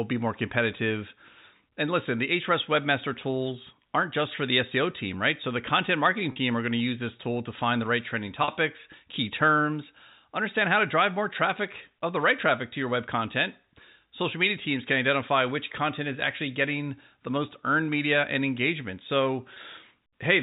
be more competitive. And listen, the Ahrefs Webmaster tools aren't just for the SEO team, right? So the content marketing team are going to use this tool to find the right trending topics, key terms, understand how to drive more traffic of the right traffic to your web content. Social media teams can identify which content is actually getting the most earned media and engagement. So, hey,